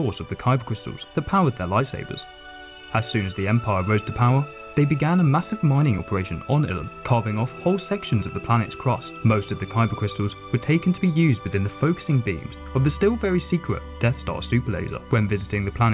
source of the Kyber Crystals that powered their lightsabers. As soon as the Empire rose to power, they began a massive mining operation on Ilum, carving off whole sections of the planet's crust. Most of the Kyber crystals were taken to be used within the focusing beams of the still very secret Death Star Superlaser when visiting the planet